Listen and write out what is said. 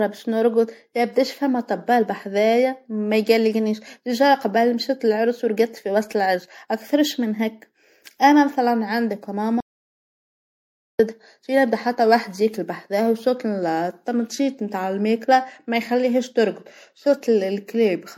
بيش نرقد يبداش فيما طبال بحدايا ميجلجنيش، جدا قبل مشيت العرس ورقدت في وسط العرس اكثرش من هيك، أنا مثلا عندك وماما فى يد حتى واحديك بحداها وصوت التخطيط بتاع المقلا اه ما يخليهاش ترقد، صوت الكلاب خاطر